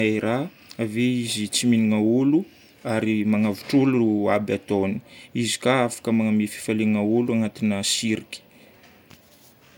mahay raha. Ave izy tsy mihignana olo ary magnavotra olo aby ataony. Izy ka afaka magname fifaliana olo agnatina cirque.